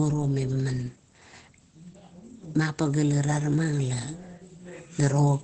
orowa e manit laba taramang, la to iga